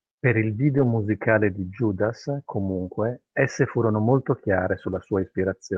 Per il video musicale di "Judas", comunque, esse furono molto chiare sulla sua ispirazione.